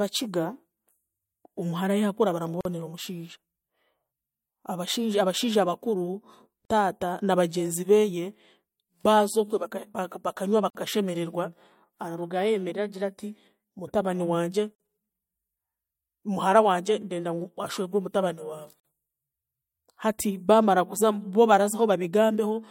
Abakiga, omuhara yaakura baramubonera omushiija. Abashiija, abashiija bakuru; taata nabagyenzi beeye baaza okwe baka baka bakanywa bakashemererwa, ararugayo ayemerere agire ati mutabani wangye, muhara wangye ndenda ngu ashwegwe mutabani waawe. Hati baamara kuza bo barazaho babigambeho,